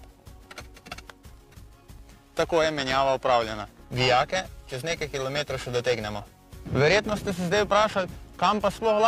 Tako je menjava upravljena. Vijake čez nekaj kilometrov še dotegnemo. Verjetno ste se zdaj vprašali, kam pa sploh